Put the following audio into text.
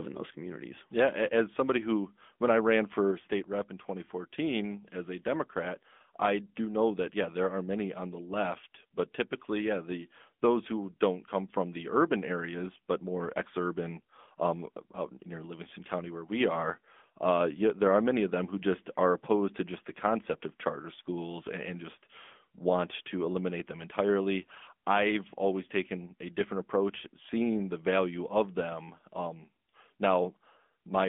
in those communities. Yeah, as somebody who, when I ran for state rep in 2014 as a Democrat, I do know that, yeah, there are many on the left, but typically, yeah, the, those who don't come from the urban areas, but more exurban, um, out near Livingston County where we are, uh, there are many of them who just are opposed to just the concept of charter schools and, and just want to eliminate them entirely. I've always taken a different approach, seeing the value of them. Um, now, my